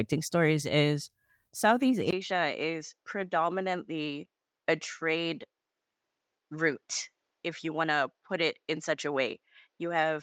stories is Southeast Asia is predominantly a trade route, if you want to put it in such a way. You have